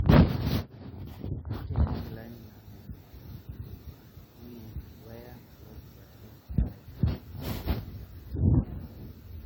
Injopo nkilani nanyunyuk